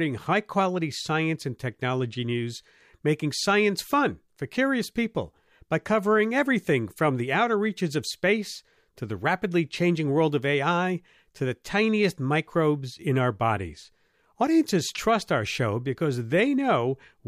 high quality science and technology news, making science fun for curious people by covering everything from the outer reaches of space to the rapidly changing world of AI to the tiniest microbes in our bodies. Audiences trust our show because they know